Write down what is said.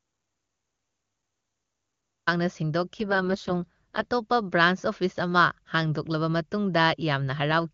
ꯄꯥꯛꯅ ꯁꯤꯡꯗꯣꯛꯈꯤꯕ ꯑꯃꯁꯨꯡ ꯑꯇꯣꯞꯄ ꯕ꯭ꯔꯥꯟꯆ ꯑꯣꯐꯤꯁ ꯑꯃ ꯍꯥꯡꯗꯣꯛꯂꯕ ꯃꯇꯨꯡꯗ ꯌꯥꯝꯅ ꯍꯔꯥꯎꯈꯤ꯫